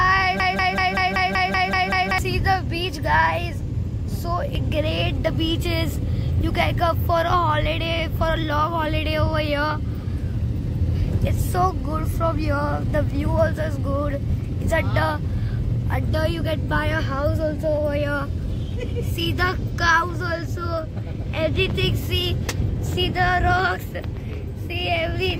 guys, See the beach, guys. So great the beach is. You can come for a holiday, for a long holiday over here. It's so good from here. The view also is good. It's at the at the you can buy a house also over here. see the cows also. Everything. See see the rocks. See everything.